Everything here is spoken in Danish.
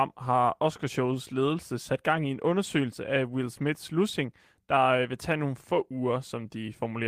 har Shows ledelse sat gang i en undersøgelse af Will Smiths lussing, der øh, vil tage nogle få uger, som de formulerer